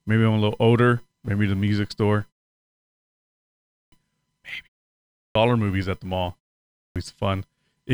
Maybe I'm a little older Maybe the music store. dollar movies at the mall. always fun.